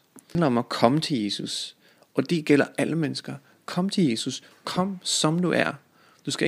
handler om at komme til Jesus. Og det gælder alle mennesker. Kom til Jesus. Kom som du er. Du skal